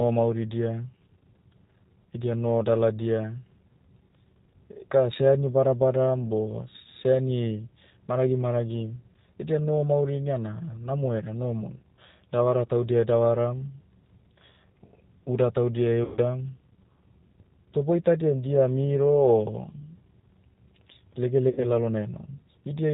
mauridia, edia noho daladia, eka seani badabadam bo, seani, maragi maragim. Edia noho maurina na, namo herea normal. Davara taudia davaram, uda taudia udam, toh boitadiam dia miro o, lege lege lalonai enom. Idia